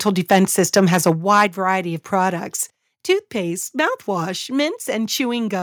Defense System has a wide variety of products toothpaste, mouthwash, mints, and chewing